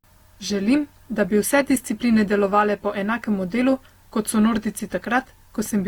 Želim, da bi vse discipline delovale po enakem modelu, kot so nordijci takrat, ko sem